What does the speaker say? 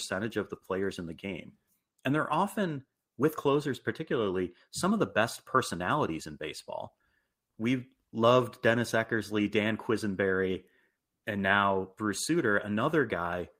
percentage of the players in the game. And they're often, with closers particularly, some of the best personalities in baseball. We've loved Dennis Eckersley, Dan Quisenberry, and now Bruce Sutter, another guy,